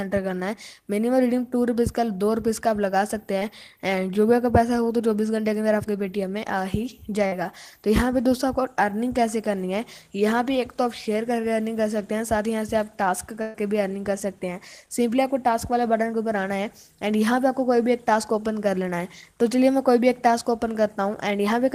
enter करना है minimum redeem to rupees का दो रुपीज़ का आप लगा सकते हैं एंड जो भी आपका पैसा हो तो चौबीस घंटे के अंदर आपके पेटीएम में आ ही जाएगा तो यहाँ पर दोस्तों आपको अर्निंग कैसे करनी है यहाँ पर एक तो आप शेयर करके अर्निंग कर सकते हैं साथ ही यहाँ से आप टास्क करके भी अर्निंग कर सकते हैं सिंपली आपको टास्क वाले बटन के ऊपर आना है एंड यहाँ पर आपको कोई भी एक टास्क ओपन कर लेना है तो चलिए मैं कोई भी एक टास्क ओपन करता हूँ एंड यहाँ पर